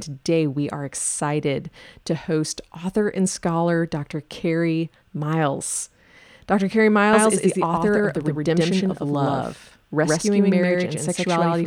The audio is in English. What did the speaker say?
today we are excited to host author and scholar Dr. Carrie Miles. Dr. Carrie Miles is the author of The Redemption of Love Rescuing Marriage and Sexuality from